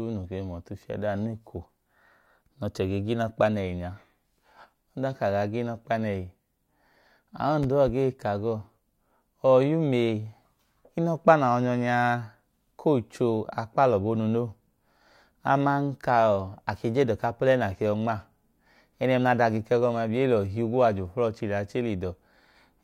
noo ge hum ọtu fiyẹ duu a anu wẹ eko nẹ ọchẹ ge ga inọkpa nẹhi nya. Ọdanka a gaa ga inọkpa nẹhi, aondu uwọ gee ka ga ọọ, “ọyim, inọkpa nẹ a yọi nyọ nya, kocho, a kpo alọ bonu noo. Aman ka a ke je ẹdọ ku apọlẹ nẹ a ken ma a” ẹnẹ mla ada ge ka ẹgọma duu. E lẹ uwọ higwu oflọchi yajẹ ku e lẹ da uwọ.